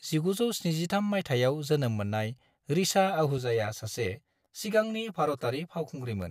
1973 मायथाइयाव जोनोम मोननाय ऋचा आहूजाया सासे सिगांनि भारतारि फावखुंग्रिमोन।